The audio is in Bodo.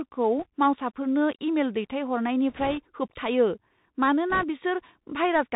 मावसाफोरनो इमेल दैथायहरनायनिफ्राय होबथायो, मानोना बिसोर भायरास